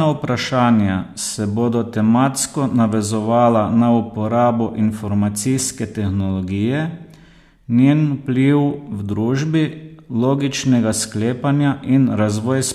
vprašanja se bodo tematsko navezovala na uporabo informacijske tehnologije, njen vpliv v družbi, logičnega sklepanja in razvoj